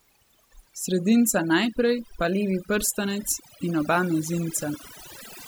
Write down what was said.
Sredinca najprej, pa levi prstanec, in oba mezinca.